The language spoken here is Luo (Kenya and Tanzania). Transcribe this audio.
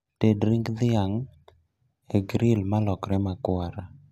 Ted ring' dhiang' e gril malokre makwar